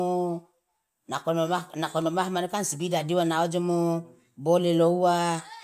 nako no mah mane kan sibi idadi uwa na ojomo bole lo uwa